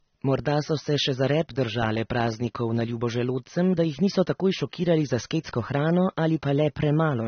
Morda so se še za rep držale praznikov na ljubo želodcem, da jih niso takoj šokirali z asketsko hrano ali pa le premalo